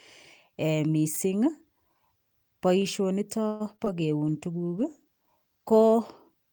mising boishonikot bo keun tukuk. Ko